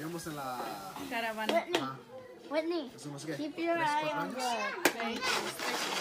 vivimos en la caravana. Whitney. Ah. Whitney. Eso no qué. Keep your eye on